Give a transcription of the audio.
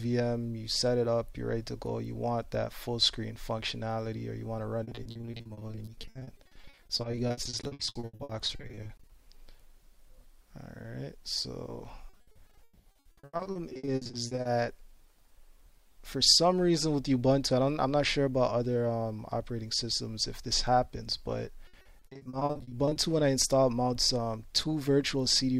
VM you set it up you're ready to go you want that full screen functionality or you want to run it in unity mode and you can't so all you got is this little square box right here alright so the problem is is that for some reason with Ubuntu, I don't, I'm not sure about other um, operating systems if this happens, but it mount Ubuntu when I install mounts um, two virtual CD-ROM